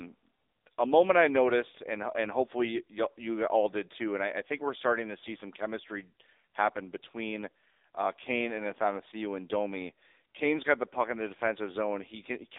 a moment I noticed, and and hopefully you, you all did too. And I, I, think we're starting to see some chemistry happen between uh, Kane and Athanasiou and Domi. Kane's got the puck in the defensive zone. He, can, he